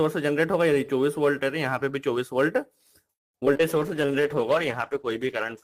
source generate होगा यदि 24 volt है तो यहाँ पे भी 24 वोल्ट वोल्टेज सोर्स जनरेट होगा और यहाँ पे कोई भी करंट